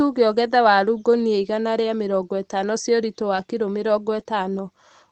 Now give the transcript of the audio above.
tuge ũgethe waru gũnia igana rĩa mĩrongo itano cia ũrit̄u wakiro mĩrongo itano,